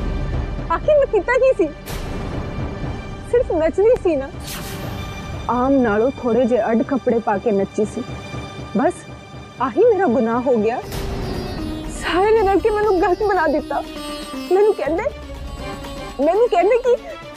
आखिर मैं किता की सी सिर्फ नचनी सी ना आम नालो थोड़े जे अड कपड़े पाके नची सी बस आही मेरा गुनाह हो गया सारे ने ना के मैं गलत बना दिता मैं कह दे मैंने कि